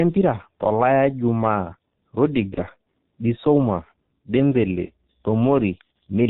lempira tolaya jumaa; rudiga, Bisouma, Dembele, Tomori,